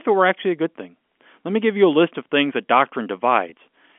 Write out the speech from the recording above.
if it were actually a good thing? Let me give you a list of things that doctrine divides,